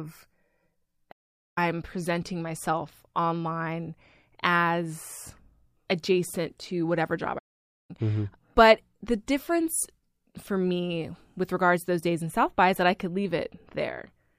of, I'm presenting myself online as adjacent to whatever job Mm-hmm. But the difference for me with regards to those days in South by is that I could leave it there.